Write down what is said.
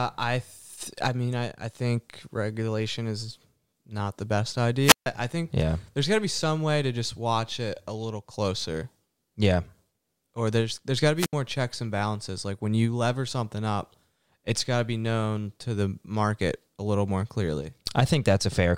I th- I mean, I I think regulation is not the best idea. I think yeah. there's got to be some way to just watch it a little closer. Yeah. Or there's there's got to more checks and balances. Like when you lever something up, it's got to be known to the market a little more clearly. I think that's a fair